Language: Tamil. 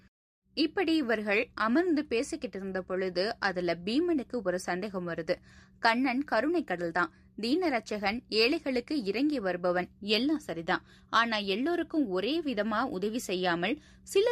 இப்படி இவர்கள் அமர்ந்து பேசிக்கிட்டு இருந்த பொழுது அதுல பீமனுக்கு ஒரு சந்தேகம் வருது கண்ணன் கருணை கடல் தான் தீனரட்சகன் ஏழைகளுக்கு இறங்கி வருபவன் எல்லாம் சரிதான் ஆனா எல்லோருக்கும் ஒரே விதமா உதவி செய்யாமல்